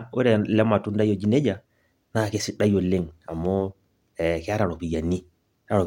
ore ele matundai oji nejia, na kesidai oleng amu, keeta ropiyaiani. Keeta